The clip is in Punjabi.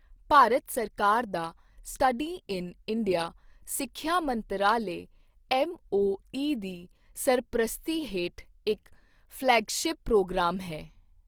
ਭਾਰਤ ਸਰਕਾਰ ਦਾ ਸਟੱਡੀ ਇਨ ਇੰਡੀਆ ਸਿੱਖਿਆ ਮੰਤਰਾਲੇ ਐੱਮਓਈ ਦੀ ਸਰਪ੍ਰਸਤੀ ਹੇਠ ਇੱਕ ਫਲੈਗਸ਼ਿਪ ਪ੍ਰੋਗਰਾਮ ਹੈ।